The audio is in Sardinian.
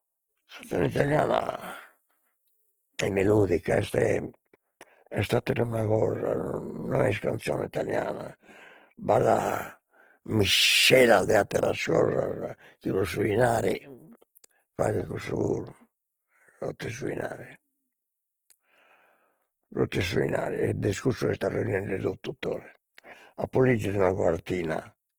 canzone italiana melodica, est attera una cosa, no est canzone italiana, b'at de atteras cosas pius, pro su 'inari faghen cussu totu e' su 'inari totu est su 'inari, e est cussu chi est arruinende totu Tore apo leggidu una quartina a